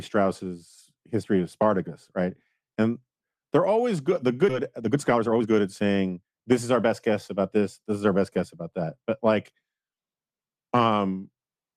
Strauss's History of Spartacus, right? And they're always good. The good good. The good scholars are always good at saying, "This is our best guess about this. This is our best guess about that." But like, um,